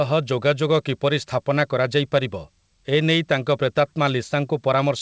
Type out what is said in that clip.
ସହ ଯୋଗାଯୋଗ କିପରି ସ୍ଥାପନା କରାଯାଇପାରିବ, ଏ ନେଇ ତାଙ୍କ ପ୍ରେତାତ୍ମା ଲିସାଙ୍କୁ ପରାମର୍ଶ